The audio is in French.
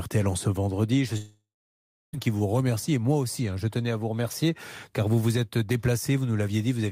RTL en ce vendredi. Je qui vous remercie et moi aussi. Hein. je tenais à vous remercier car vous vous êtes déplacé, vous nous l'aviez dit, vous